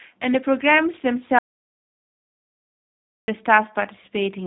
and the programmes themselves the staff participating